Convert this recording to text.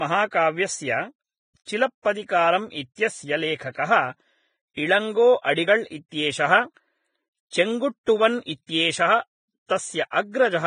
चिलप्पदिकारम् इत्यस्य लेखकः इळङ्गो अडिगळ् इत्येषः चेङ्गुट्टुवन् इत्येषः तस्य अग्रजः